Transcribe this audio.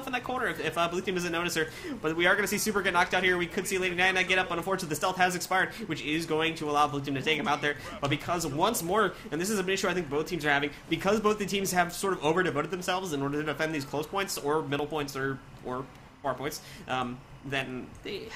in that corner if, if uh, Blue Team doesn't notice her. But we are going to see Super get knocked out here. We could see Lady Nag get up, but unfortunately, the stealth has expired which is going to allow Blue Team to take him out there. But because once more, and this is an issue I think both teams are having, because both the teams have sort of over devoted themselves in order to defend these close points or middle points or or far points. Um, then they